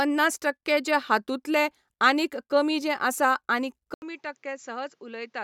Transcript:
पन्नास टक्के जे हातुंतले आनीक कमी जे आसा आनी कमी टक्के सहज उलयतात